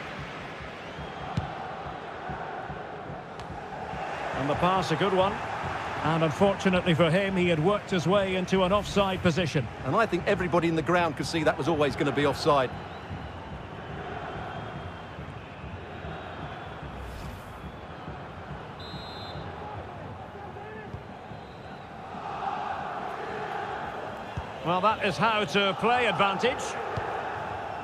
And the pass, a good one. And unfortunately for him, he had worked his way into an offside position. And I think everybody in the ground could see that was always going to be offside. Well, that is how to play advantage.